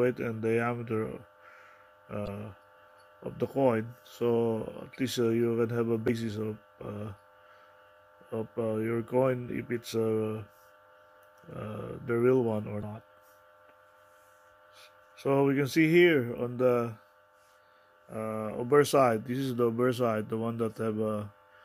weight, and diameter uh, of the coin. So at least uh, you can have a basis of uh, of uh, your coin if it's uh, the real one or not. So we can see here on the uh, upper side. This is the upper side, the one that have uh,